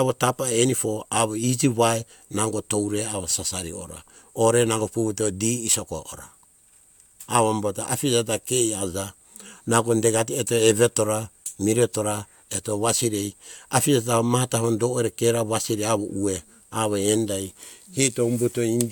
avo tapai enifu awo iji vai nango toure awo sasari ora, ore nango vuvuto di isoko ora avomboto afijata ke aja nango dekato eto evetora miretora eto wasiri afija tafo maha tafo do ore kera wasiri awo enda eh ito humboto indiea